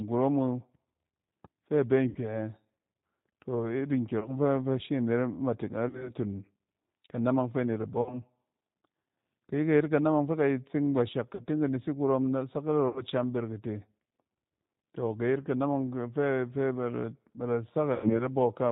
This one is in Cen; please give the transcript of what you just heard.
kurom wu fe bɛ nhywɛ z? Tↄ iri nkyↄrↄk fɛ-fɛ ba shim anet amtek na aton kanamang fɛ net da bↄ ↄng ke ka yet kanamang fɛ ka teng ka tseng washak, ka teng ka nesek kurↄm na sakir narↄ bacan berkete, tↄ ka yet kanamang fɛ-fɛ ba da sak na bↄ ka